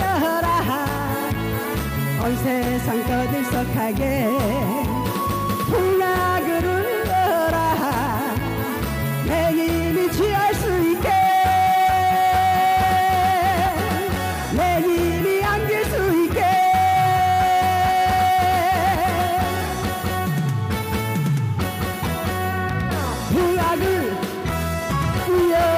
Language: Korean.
울려라 온 세상 떠들썩하게